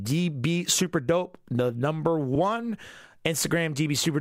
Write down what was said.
DB Super Dope, the number one. Instagram, DB Super